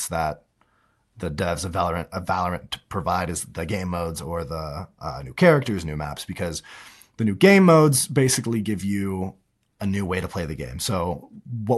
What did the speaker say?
that the devs of Valorant of Valorant to provide is the game modes or the uh, new characters, new maps, because the new game modes basically give you a new way to play the game. So what